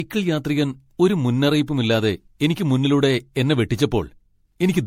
cycle യാത്രികൻ ഒരു മുന്നറിയിപ്പുമില്ലാതെ എനിക്ക് മുന്നിലൂടെ എന്നെ വെട്ടിച്ചപ്പോൾ എനിക്ക്